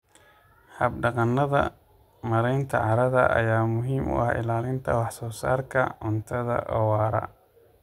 Hab-dhaqannada maaraynta carrada ayaa muhiim u ah ilaalinta wax-soo-saarka cuntada oo waara.